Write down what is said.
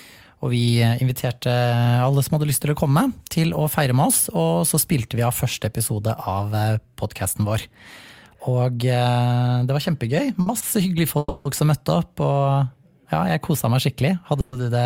Og vi eh, inviterte alle som hadde lyst til å komme, til å feire med oss. Og så spilte vi av første episode av eh, podkasten vår. Og eh, det var kjempegøy. Masse hyggelige folk som møtte opp. Og ja, jeg kosa meg skikkelig. Hadde du det